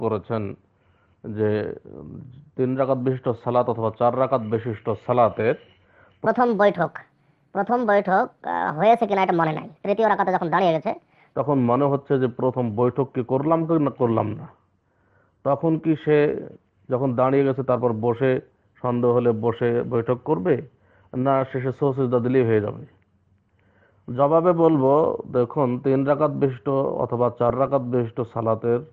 করেছেন যে তিন রাকাত বিশিষ্ট সালাত অথবা চার রাকাত বিশিষ্ট সালাতের প্রথম বৈঠক প্রথম বৈঠক হয়েছে কিনা এটা মনে নাই তৃতীয় রাকাতে যখন দাঁড়িয়ে গেছে তখন মনে হচ্ছে যে প্রথম বৈঠক কি করলাম কি না করলাম না তখন কি সে যখন দাঁড়িয়ে গেছে তারপর বসে সন্দেহ হলে বসে বৈঠক করবে না শেষে সহসিদা দিলেই হয়ে যাবে জবাবে বলবো দেখুন তিন রাকাত বিশিষ্ট অথবা চার রাকাত বিশিষ্ট সালাতের